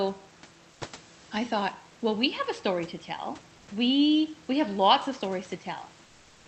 I thought, well, we have a story to tell. We we have lots of stories to tell.